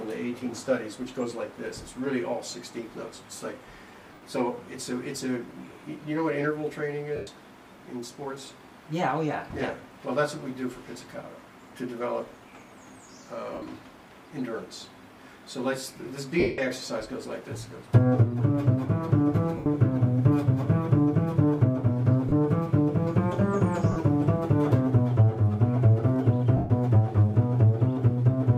the 18 studies, which goes like this. It's really all 16th notes. It's like, so it's a, it's a, you know what interval training is in sports? Yeah, oh yeah. Yeah, well that's what we do for pizzicato, to develop um, endurance. So let's, this belay exercise goes like this.